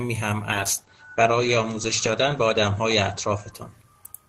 هم است برای آموزش دادن به آدمهای اطرافتان